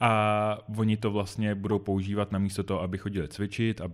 a oni to vlastně budou používat namísto toho, aby chodili cvičit, aby